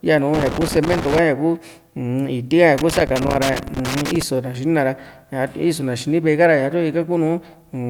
yanu ña ku semento ka ñaku uu-n ñaku iti ka sakanu´a ra isona xini´a isona xini ve´e kara ika kuu nùù